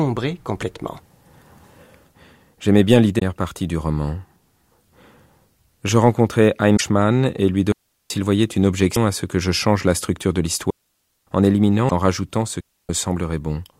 sombrer complètement. J'aimais bien l'idée première partie du roman, je rencontrai Heinrich Mann et lui demandai s'il voyait une objection à ce que je change la structure de l'histoire en éliminant en rajoutant ce me semblerait bon.